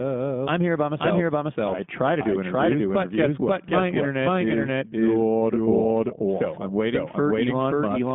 I'm here by myself. I try to do interviews, but guess what? My internet is god awful. So I'm waiting for Elon